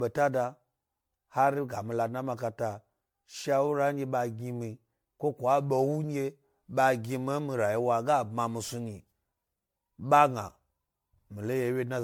beata da hari ga mi la dna makata. Shawara nɗye ɓa gi mi ko kwa a ɓewa nɗye ɓa gi mi emi rayiwa ga bma mi snu nyi. ɓa gna mi lo yi wye dna